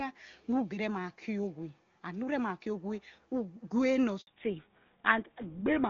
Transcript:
nu geh rema khiowe and nu re ma khiowwe owe notse and gbemah